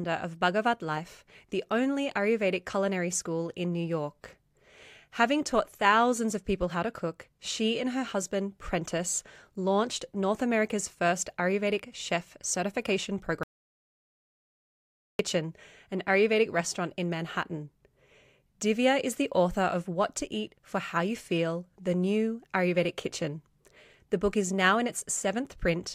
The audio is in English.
of Bhagavat Life, the only Ayurvedic culinary school in New York. Having taught thousands of people how to cook, she and her husband, Prentice, launched North America's first Ayurvedic chef certification program Kitchen, an Ayurvedic restaurant in Manhattan. Divya is the author of What to Eat for How You Feel The New Ayurvedic Kitchen. The book is now in its seventh print,